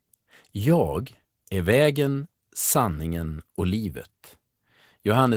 Jag är vägen, sanningen och livet. Johannes